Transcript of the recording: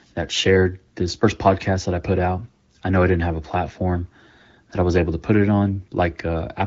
that shared this first podcast that I put out. I know I didn't have a platform that I was able to put it on, like uh, Apple